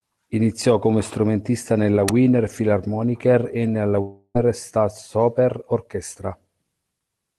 Iniziò come strumentista nella Wiener Philharmoniker e nella Wiener Staatsoper Orchestra.